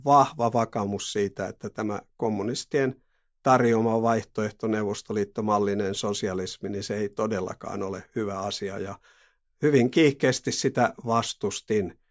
vahva vakaumus siitä, että tämä kommunistien tarjoama vaihtoehto neuvostoliittomallinen sosialismi, niin se ei todellakaan ole hyvä asia ja hyvin kiihkeästi sitä vastustin.